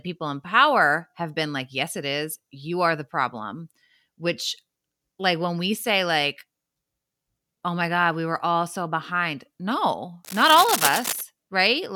people in power have been like, Yes, it is. You are the problem. Which, like, when we say, like, oh my God, we were all so behind. No, not all of us right?